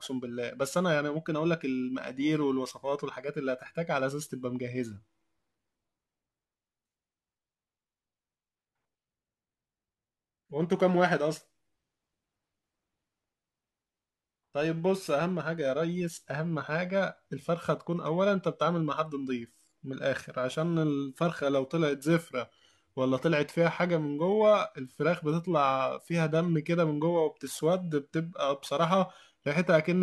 اقسم بالله بس انا يعني ممكن اقول لك المقادير والوصفات والحاجات اللي هتحتاجها على اساس تبقى مجهزة وانتوا كام واحد اصلا طيب بص اهم حاجه يا ريس اهم حاجه الفرخه تكون اولا انت بتتعامل مع حد نظيف من الاخر عشان الفرخه لو طلعت زفره ولا طلعت فيها حاجه من جوه الفراخ بتطلع فيها دم كده من جوه وبتسود بتبقى بصراحه ريحتها اكنك